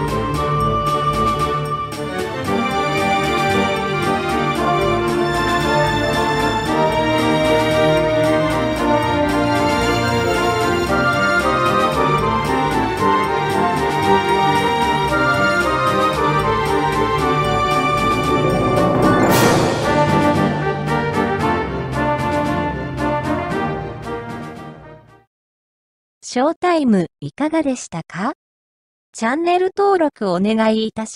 ショータイムいかがでしたかチャンネル登録お願いいたし